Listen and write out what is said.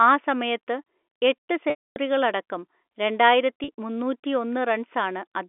ആ സമയത്ത്, എട്ട് സെഞ്ച്വറികളടക്കം രണ്ടായിരത്തി മുന്നൂറ്റി ഒന്ന് റൺസാണ്